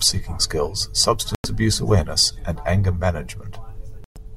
job-seeking skills, substance-abuse awareness and anger management.